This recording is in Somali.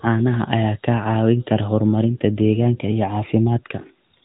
Caanaha ayaa kaa caawin kara horumarinta deegaanka iyo caafimaadka.